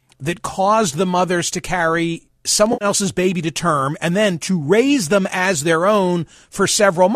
that caused the mothers to carry someone else's baby to term and then to raise them as their own for several